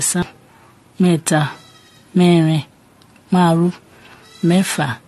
meesan, meeta, meeren, maaru, meefa,